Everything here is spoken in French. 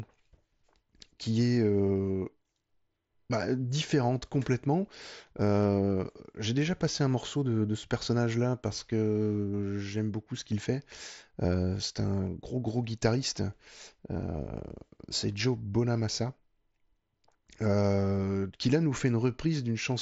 qui est euh, bah, différente complètement. Euh, j'ai déjà passé un morceau de, de ce personnage-là parce que j'aime beaucoup ce qu'il fait. c'est un gros gros guitariste. c'est Joe Bonamassa. qui là nous fait une reprise d'une chanson